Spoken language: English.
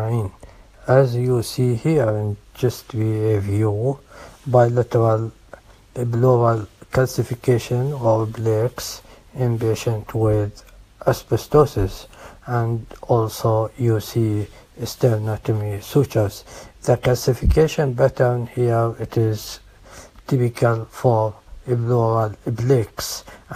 أجمعين As you see here in just a view, bilateral pleural calcification or plaques in patient with asbestosis and also you see sternotomy sutures. The calcification pattern here, it is typical for pleural